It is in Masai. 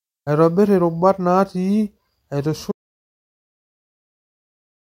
Aitobirr irubat naati, aitushul